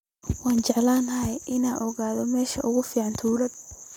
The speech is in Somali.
Waxaan jeclaan lahaa inaan ogaado meesha ugu fiican tuulada